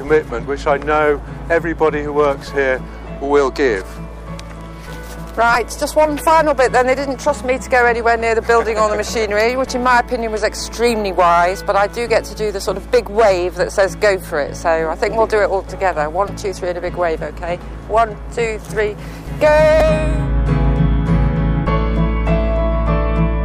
commitment, which I know everybody who works here will give. Right, just one final bit then. They didn't trust me to go anywhere near the building or the machinery, which in my opinion was extremely wise, but I do get to do the sort of big wave that says go for it. So I think we'll do it all together. One, two, three, and a big wave, okay? One, two, three, go!